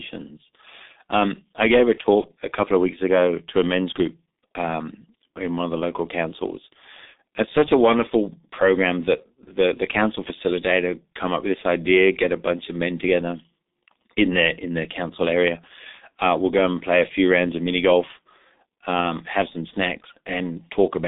Um, I gave a talk a couple of weeks ago to a men's group um, in one of the local councils. It's such a wonderful program that the, the council facilitator come up with this idea, get a bunch of men together in their in their council area. Uh, we'll go and play a few rounds of mini golf, um, have some snacks, and talk